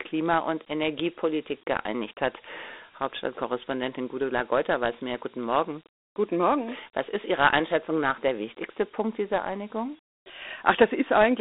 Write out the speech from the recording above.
Klima- und Energiepolitik geeinigt hat. Hauptstadtkorrespondentin Gudula Geuter weiß mehr. Guten Morgen. Guten Morgen. Was ist Ihrer Einschätzung nach der wichtigste Punkt dieser Einigung? Ach, das ist eigentlich